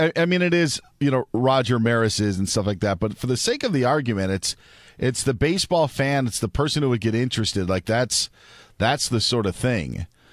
I, I mean, it is you know Roger Maris's and stuff like that. But for the sake of the argument, it's it's the baseball fan, it's the person who would get interested. Like that's that's the sort of thing.